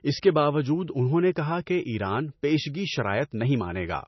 اس کے باوجود انہوں نے کہا کہ ایران پیشگی شرائط نہیں مانے گا۔